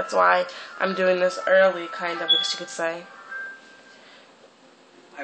That's why I'm doing this early, kind of, I guess you could say. I